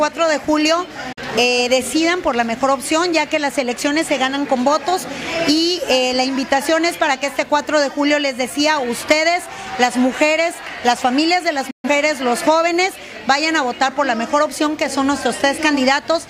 4 de julio eh, decidan por la mejor opción, ya que las elecciones se ganan con votos y eh, la invitación es para que este 4 de julio les decía, ustedes, las mujeres, las familias de las mujeres, los jóvenes, vayan a votar por la mejor opción que son nuestros tres candidatos,